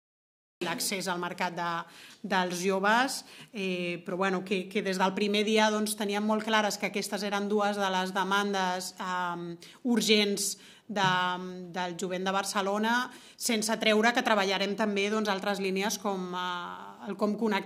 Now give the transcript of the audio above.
i l'accés al mercat de, dels joves, eh, però bueno, que, que des del primer dia doncs, teníem molt clares que aquestes eren dues de les demandes eh, urgents de, del jovent de Barcelona, sense treure que treballarem també doncs, altres línies com eh, el com connectar